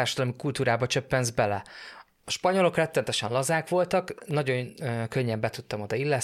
társadalmi kultúrába csöppensz bele. A spanyolok rettentesen lazák voltak, nagyon könnyen be tudtam oda